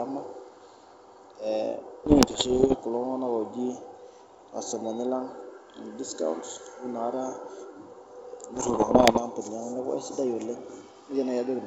, nikincho si kulo tunganak oji ircustomani lang discounts amu inakata eaku esiai sidai